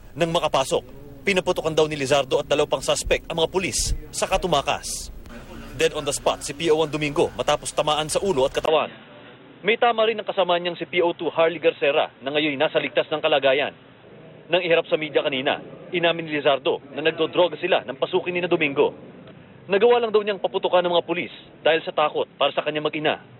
Nang makapasok, pinaputokan daw ni Lizardo at dalawang suspect ang mga pulis sa katumakas. Dead on the spot si PO1 Domingo matapos tamaan sa ulo at katawan. May tama rin ang kasama niyang si PO2 Harley Garcera na ngayon nasa ligtas ng kalagayan. Nang ihirap sa media kanina, inamin ni Lizardo na nagdodroga sila ng pasukin ni na Domingo. Nagawa lang daw niyang paputukan ng mga pulis dahil sa takot para sa kanyang mag-ina.